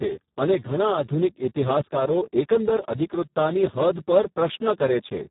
છે, અને ઘણા આધુનિક ઇતિહાસકારો એકંદર અધિકૃતતાની હદ પર પ્રશ્ન કરે છે.